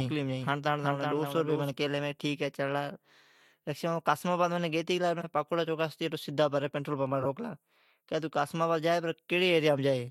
نوکلیم جائین ایون کرتان ڈو سئو روپئی مین اون ڈیلی۔ منین اوڑین کیلی قاسما آبادا جی کیسی ایرییم جائی